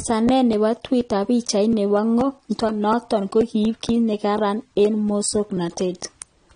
Pongezanet nebo twitter pichait nebo ngo kto noton kokiib kit nekorom eng musoknotet .